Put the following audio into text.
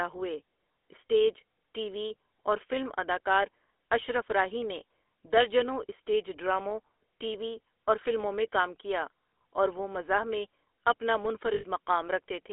ہوئے، stage, T V اور film اداکار اشرف راہی نے درجنوں اسٹیج ڈراموں، ٹی وی اور فلموٕں میں کام کیا اور وہ مزاح میں اپنا منفرد مقام رکھتے